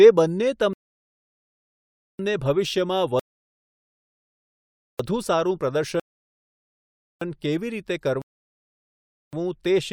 તે બંને તમને ભવિષ્યમાં વધુ સારું પ્રદર્શન કેવી રીતે કરવું તે